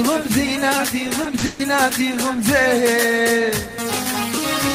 غمزيناتي غمزيناتي هم